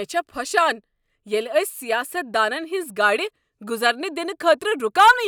چھےٚ پھۄشان ییٚلہ أسۍ سیاست دانن ہنٛزٕ گاڑِ گزرنہٕ دنہٕ خٲطرٕ رکاونہٕ